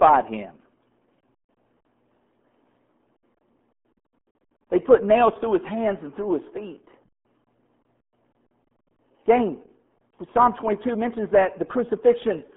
him. They put nails through his hands and through his feet. Gang, Psalm 22 mentions that the crucifixion